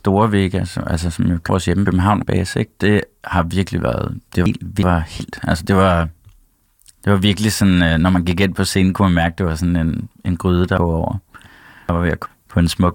Storvæk, altså, altså som i København, vores hjemmebase, ikke, det har virkelig været, det var helt vildt. Altså, det var, det var virkelig sådan, øh, når man gik ind på scenen, kunne man mærke, det var sådan en, en gryde, der var ved at koge over på en smuk